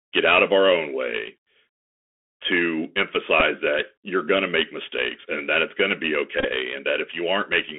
get out of our own way, to emphasize that you're going to make mistakes and that it's going to be okay. And that if you aren't making